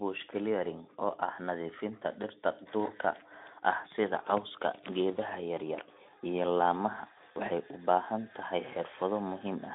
bush clearing, oo ah nadiifinta dhirta duurka ah sida cawska, geedaha yaryar iyo laamaha, waxay u baahan tahay xirfado muhiim ah.